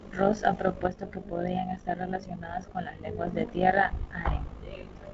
Ross ha propuesto que podrían estar relacionadas con las lenguas de Tierra de Arnhem.